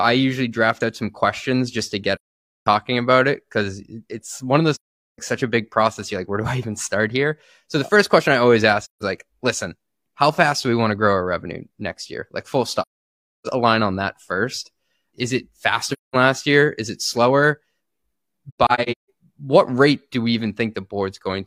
I usually draft out some questions just to get talking about it because it's one of those like such a big process. You're like, where do I even start here? So the first question I always ask like, listen, how fast do we want to grow our revenue next year? Like full stop. align on that first. Is it faster last year? Is it slower? By what rate do we even think the board's going